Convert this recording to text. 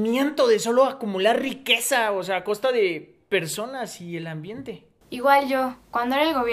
de solo acumular riqueza, o sea, a costa de personas y el ambiente. Igual yo, cuando era el